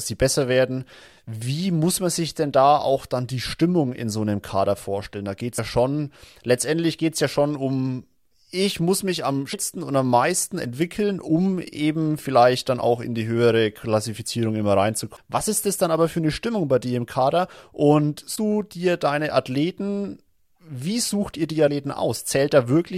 dass sie besser werden. Wie muss man sich denn da auch dann die Stimmung in so einem Kader vorstellen? Da geht es schon, letztendlich geht es ja schon um ich muss mich am schnellsten und am meisten entwickeln, um eben vielleicht dann auch in die höhere Klassifizierung immer reinzukommen. Was ist das dann aber für eine Stimmung bei dir im Kader? Und suchst du dir deine Athleten wie sucht ihr die Athleten aus? Zählt da wirklich